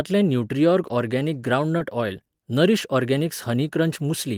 Nutriorg organic groundnut oil, Nourish Organics honey crunch muesli